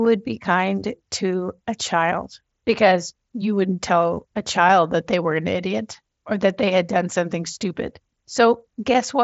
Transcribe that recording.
would be kind to a child because you wouldn't tell a child that they were an idiot or that they had done something stupid. So, guess